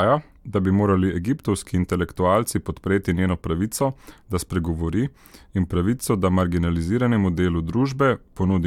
da bi morali egiptovski intelektualci podpreti njeno pravico, da spregovori in pravico, da marginaliziranemu delu družbe ponudi